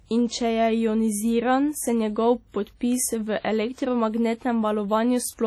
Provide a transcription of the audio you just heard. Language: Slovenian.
In če je ioniziran, se njegov podpis v elektromagnetnem valovanju sploh